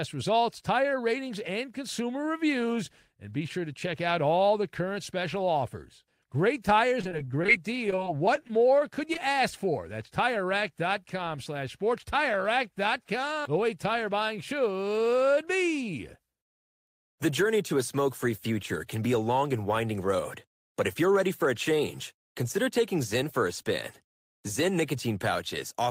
results, tire ratings, and consumer reviews, and be sure to check out all the current special offers. Great tires and a great deal. What more could you ask for? That's TireRack.com slash sports. TireRack.com, the way tire buying should be. The journey to a smoke-free future can be a long and winding road. But if you're ready for a change, consider taking ZYN for a spin. ZYN nicotine pouches